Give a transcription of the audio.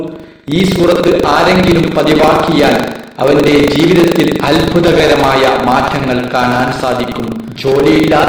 ഈ സൂറത്ത് ആരെങ്കിലും പതിവാക്കിയാൽ അവന്റെ ജീവിതത്തിൽ അത്ഭുതകരമായ മാറ്റങ്ങൾ കാണാൻ സാധിക്കും